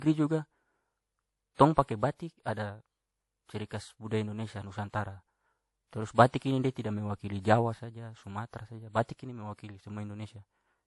juga tong pake batik ada ciri khas budaya indonesia, nusantara. Trus batik ini dia tidak mewakili jawa saja sumatera saja, batik ini mewakili semua indonesia.